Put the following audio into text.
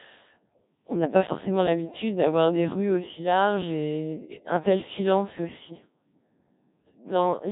on n'a pas forcément l'habitude d'avoir des rues aussi larges et un tel silence aussi. Dans